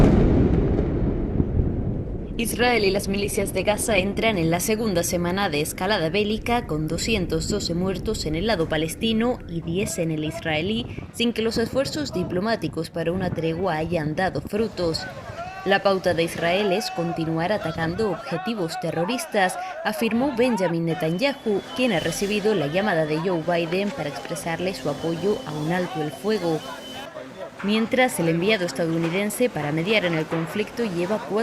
Israel y las milicias de Gaza entran en la segunda semana de escalada bélica con 212 muertos en el lado palestino y 10 en el israelí, sin que los esfuerzos diplomáticos para una tregua hayan dado frutos. La pauta de Israel es continuar atacando objetivos terroristas, afirmó Benjamin Netanyahu, quien ha recibido la llamada de Joe Biden para expresarle su apoyo a un alto el fuego mientras el enviado estadounidense para mediar en el conflicto lleva cuatro